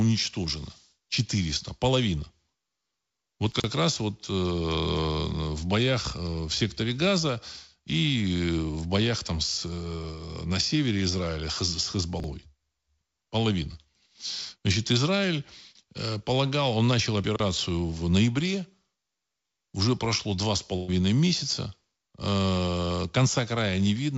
уничтожено. 400, половина. Вот как раз вот э, в боях э, в секторе Газа и э, в боях там с, э, на севере Израиля с Хазбаллой. Половина. Значит, Израиль э, полагал, он начал операцию в ноябре, уже прошло два с половиной месяца, конца края не видно,